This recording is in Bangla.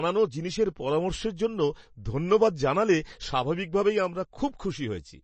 বানানো জিনিসের পরামর্শের জন্য ধন্যবাদ জানালে স্বাভাবিকভাবেই আমরা খুব খুশি হয়েছি।